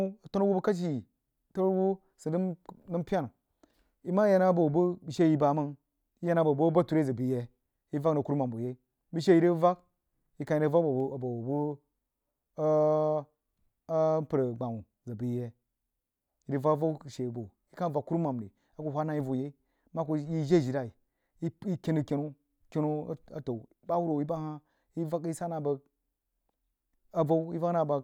auhbba tenu awubba kashi yanu awubba sid nəm pyena yi mah yah abo bəg shee yí bamang yi yah nəmg abo bəg a bature zəg bəi. Ye yí vak nang kuruman bo yai bəg shee yí rig vak yi kah rig vak abo bəg mpər agbawuh zəg bəi ye yí rig vak avou she bo yi keh vak kurumam ri a kuh uheh nah yi voh yai mah kuh yəg yi jini abilai yi ken nang yanu, kyanu atə’u ba huruhum yi bahati a bəg vak sah nah bəg avou yi vak nah bəg